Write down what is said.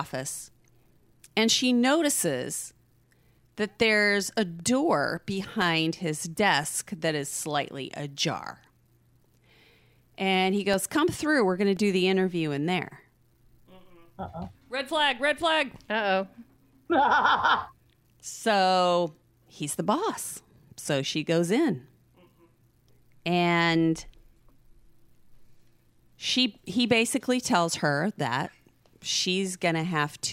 office and she notices that there's a door behind his desk that is slightly ajar. And he goes, "Come through. We're going to do the interview in there." Uh-oh. Red flag, red flag. Uh-oh. so, he's the boss. So she goes in. And she he basically tells her that she's going to have